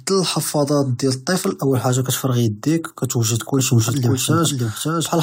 אלחפאצאת דיאל אלטפל אול חאגה כתפרע ידיק, כתוג'ד כלשי אלי מִחְתאג בחאל